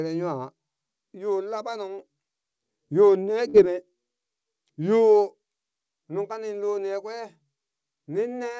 bere nwa yo laɓa nuŋ, yon ne geme yo nunka ninlo ne kwe nin nanghe